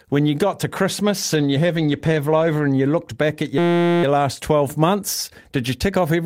When you got to Christmas and you're having your pavlova and you looked back at your last 12 months, did you tick off